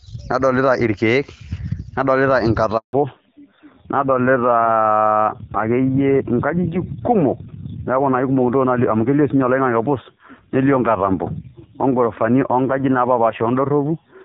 nadolita irkeek, nadolita inkatambo, nadolita akeyie inkajijik kumok. Neeku naa kumok intokitin naalio amu kelio sininye oloing'ang'e pus, nelio inkatambo ongurufani onkajijik napaashipaasha ondorropu